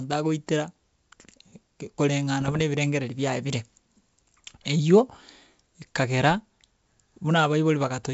agoitera koreng'ana buna ebirengereri biaye bire. Eywo, ekagera buna abaibori